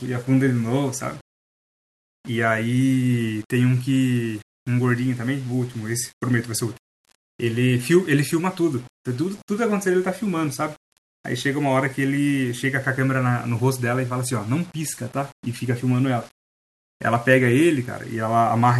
E afunda de novo, sabe? E aí tem um que, um gordinho também, o último, esse, prometo, vai ser o último. Ele, fil, ele filma tudo. Tá Tudo, tudo acontecendo, ele tá filmando, sabe? Aí chega uma hora que ele chega com a câmera na- no rosto dela e fala assim, ó, não pisca, tá? E fica filmando ela. Ela pega ele, cara, e ela amarra